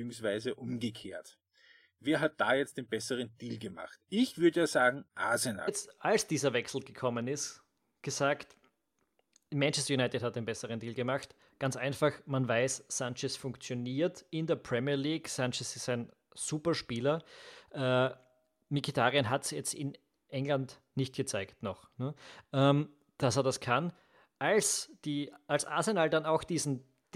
beziehungsweise umgekehrt. Wer hat da jetzt den besseren Deal gemacht? Ich würde ja sagen Arsenal. jetzt, als dieser Wechsel gekommen ist, gesagt, Manchester United hat den besseren Deal gemacht. Ganz einfach, man weiß, Sanchez funktioniert in der Premier League. Sanchez ist ein Superspieler. Äh, Mikitarian hat es jetzt in England nicht gezeigt noch, ne? ähm, dass er das kann. Als, die, als Arsenal dann auch diesen